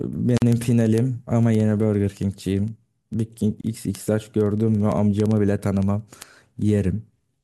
Benim finalim ama yine Burger King'ciyim. Big King X X XXL gördüm mü amcamı bile tanımam. Yerim.